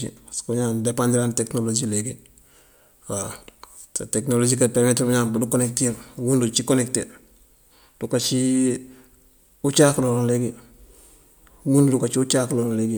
pasëk bañaan depandiran dí tekënolosi leegí waw. Tekënolosi enternet bañaan pëdu konekëtir umundu cí konekëte. Duka cí ucáak uloolan leegí, umundu duka cí ucáak uloolan leegí.